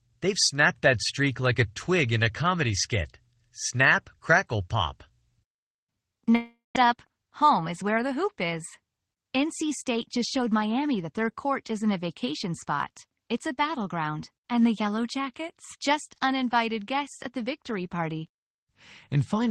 They've snapped that streak like a twig in a comedy skit. Snap, crackle, pop. Next up, home is where the hoop is. NC State just showed Miami that their court isn't a vacation spot. It's a battleground, and the Yellow Jackets? Just uninvited guests at the victory party. And finally,